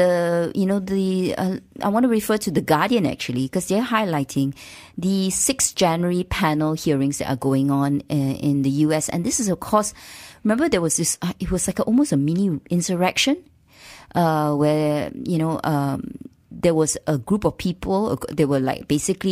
the, you know, the, uh, I want to refer to The Guardian actually, because they're highlighting the 6th January panel hearings that are going on uh, in the US. And this is, of course, remember there was this, uh, it was like a, almost a mini insurrection uh, where, you know, um, there was a group of people. They were like basically